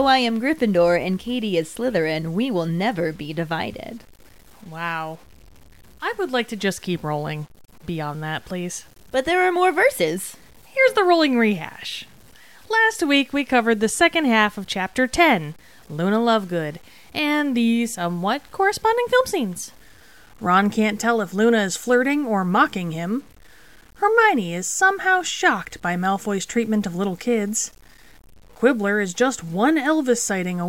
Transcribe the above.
I am Gryffindor and Katie is Slytherin, we will never be divided. Wow. I would like to just keep rolling beyond that, please. But there are more verses. Here's the rolling rehash. Last week, we covered the second half of Chapter 10, Luna Lovegood, and the somewhat corresponding film scenes. Ron can't tell if Luna is flirting or mocking him. Hermione is somehow shocked by Malfoy's treatment of little kids. Quibbler is just one Elvis sighting